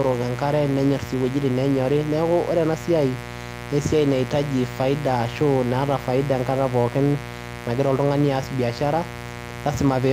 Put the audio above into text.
enkare nenyor sii iweujitin neenyori. Neeku ore ena siai nee esiai naitaji faida ashu naata faida enkata pookin naira oltung'ani aas biashara, lazima